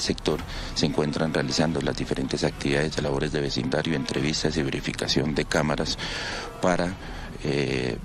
sector se encuentran realizando las diferentes actividades de labores de vecindario, entrevistas y verificación de cámaras para eh,